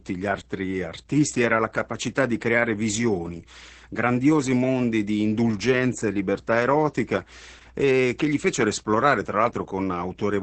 gli altri artisti era la capacità di creare visioni, grandiosi mondi di indulgenza e libertà erotica e che gli fecero esplorare, tra l'altro con autorevolezza,